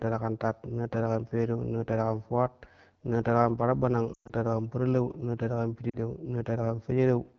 tat kan tat, naa tat kan pereu, naa tat kan fuwat, naa tat kan paragbanang, naa tat kan parilau, naa tat kan pididau, naa tat kan fejereu,